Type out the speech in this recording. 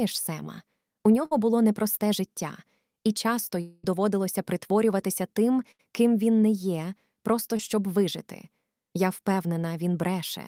Сема. У нього було непросте життя, і часто доводилося притворюватися тим, ким він не є, просто щоб вижити. Я впевнена, він бреше,